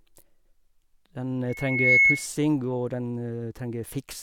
Den trenger pussing, og den trenger fiksing.